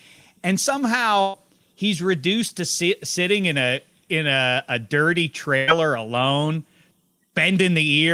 And somehow he's reduced to sit, sitting in a in a, a dirty trailer alone bend in the ear